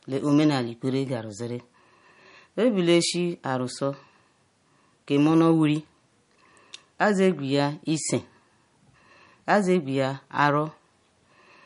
Lee kpo omenali Ikwerre jiziri diri bebeshi Arusu ka munor wuri Azagweya Ise, Azagweya Aru,